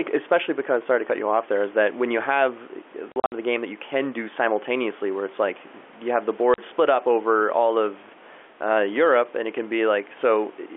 especially because sorry to cut you off there, is that when you have a lot of the game that you can do simultaneously, where it's like you have the board split up over all of uh, Europe, and it can be like so.